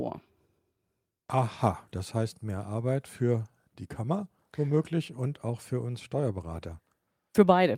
vor. Aha, das heißt mehr Arbeit für die Kammer womöglich und auch für uns Steuerberater. Für beide,